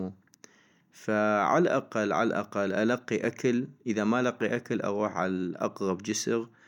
فعالاقل عالاقل القي اكل ،اذا ما القي اكل اغوح على اقغب جسغ